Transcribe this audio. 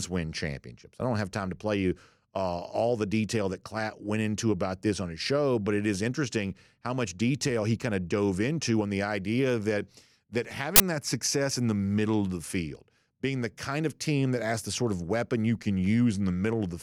win championships. I don't have time to play you uh, all the detail that Klatt went into about this on his show, but it is interesting how much detail he kind of dove into on the idea that – that having that success in the middle of the field, being the kind of team that has the sort of weapon you can use in the middle of the